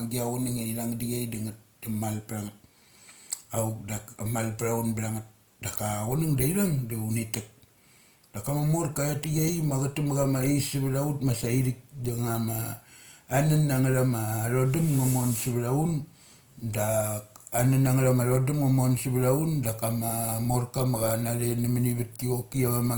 gia chunang athung diai da ngeth da amal pthangeth. Auk dark malpthaun bthangtheth. Daka chunang da ithung da uni tek. Dakama morka ithatichai ma cha tek na chama ais savtah ut masa ituik dangama anun angathama atuadum nga mon sutha un da anun anga ma thodum nga mon sutha un dakama morka ma cha na ve mani aivatki choki cha ma